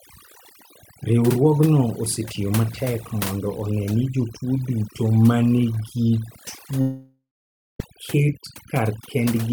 Riwruogno osetiyo matek mondo one ni jotuo duto ma nigi tuonooket kar kendgi